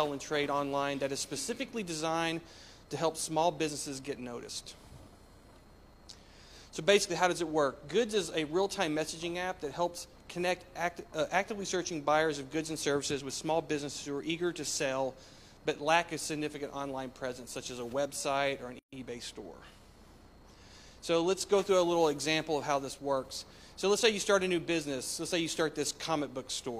and trade online that is specifically designed to help small businesses get noticed. So basically, how does it work? Goodz is a real-time messaging app that helps connect act uh, actively searching buyers of goods and services with small businesses who are eager to sell but lack a significant online presence, such as a website or an eBay store. So let's go through a little example of how this works. So let's say you start a new business. Let's say you start this comic book store.